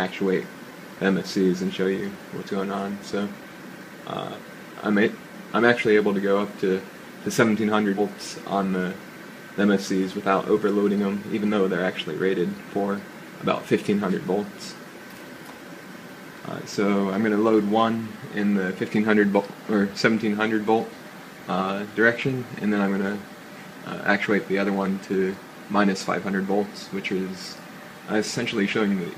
actuate MFCs and show you what's going on. So uh, I'm, I'm actually able to go up to to 1700 volts on the MFCs without overloading them, even though they're actually rated for about 1500 volts. Uh, so I'm going to load one in the 1500 volt or 1700 volt uh, direction, and then I'm going to uh, actuate the other one to minus 500 volts, which is uh, essentially showing